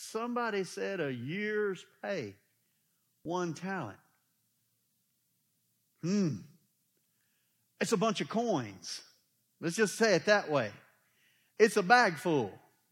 Somebody said a year's pay, one talent. Hmm. It's a bunch of coins. Let's just say it that way. It's a bag full.